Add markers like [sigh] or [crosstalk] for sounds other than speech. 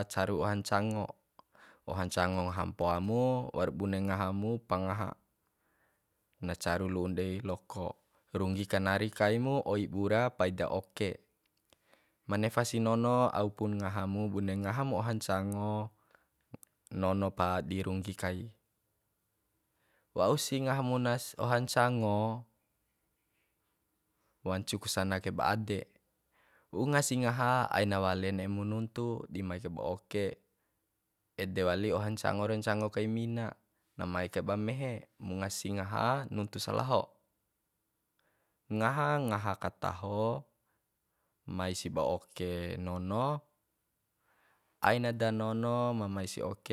caru oha ncango oha ncango ngaha mpoa mu waur bune ngaha mu pangaha na caru lu'un dei loko runggi kanari kai mu oi bura paida oke ma nefa si nono au pun ngaha mu bune ngaha mu oha ncango nono pa di runggi kai wausi ngaha mu nas [hesitation] oha ncango wancu ku sana kaiba ade wunga si ngaha aina wale ne'e mu nuntu di mai kaiba oke ede wali oha ncango ra ncango kai mina na mai kaba mehe unga si ngaha nuntu salaho ngaha ngaha kataho mai si ba oke nono aina da nono mamaisi oke